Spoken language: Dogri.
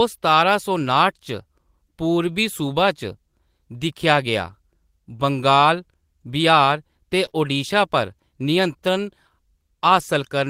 सतारां सौ नाह्ट च पूरबी सूबा च दिक्खेआ गेआ, बंगाल, बिहार ते ओडिशा पर नियंत्रण हासल करने